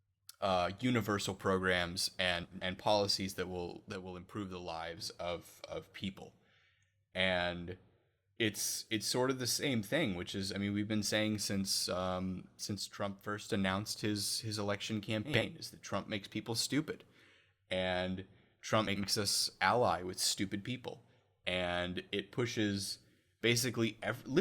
uh, universal programs and and policies that will that will improve the lives of of people and it's it's sort of the same thing which is i mean we've been saying since um, since trump first announced his his election campaign is that trump makes people stupid and Trump makes us ally with stupid people, and it pushes basically ev-